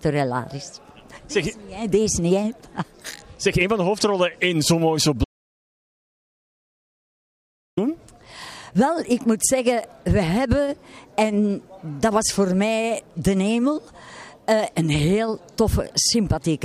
naturel is. Deze niet, hè? Zeg, een van de hoofdrollen in Zo Mooi Zo Blond. doen? Wel, ik moet zeggen, we hebben, en dat was voor mij de hemel, eh, een heel toffe, sympathieke